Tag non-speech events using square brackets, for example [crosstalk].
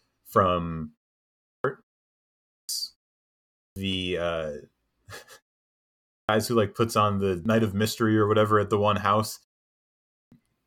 from he's the uh, [laughs] guys who like puts on the night of mystery or whatever at the one house.